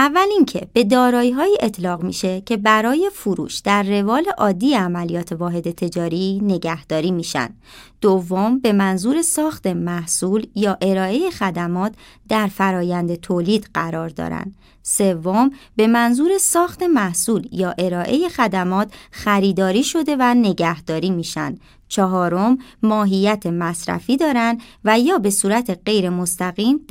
اول اینکه به دارایی های اطلاق میشه که برای فروش در روال عادی عملیات واحد تجاری نگهداری میشن. دوم به منظور ساخت محصول یا ارائه خدمات در فرایند تولید قرار دارند. سوم به منظور ساخت محصول یا ارائه خدمات خریداری شده و نگهداری میشن. چهارم ماهیت مصرفی دارند و یا به صورت غیر مستقیم